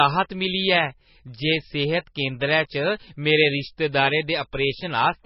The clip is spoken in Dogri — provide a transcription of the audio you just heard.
राह्‌‌त मिली ऐ जे सेह्त केंदरै च मेरे रिश्तेदारै दे आपरेशन आस्तै